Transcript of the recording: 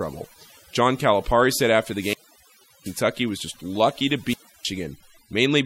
trouble. John Calipari said after Kentucky was just lucky to beat Michigan, mainly